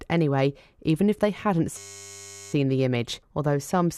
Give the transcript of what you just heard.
anyway, even if they hadn't seen the image, although some